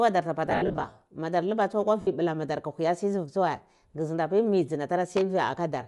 dardo pala luba ma dar luba akwa vi bla ma dar huya sivi tsuwai ghusindi apir mi ani sivi aka ahar